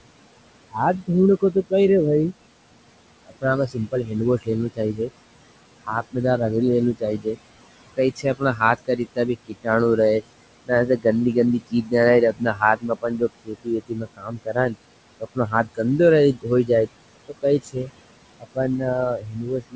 हाथ धोने का तो भाई अपना सिंपल हजंडवॉश लेना जायच हज। हाथ पर जाए रगड़ी लियो जायच। कई छे अपने हाथ का जितना कीटाणु भी छे, ना ऐसी गंदी गंदी चीज ना रखनी अपने हाथ में। अपन खेती वेती में काम करच, अपनों हाथ गंदा होयी जायच। तो कई छे अपन हाड़वाश ले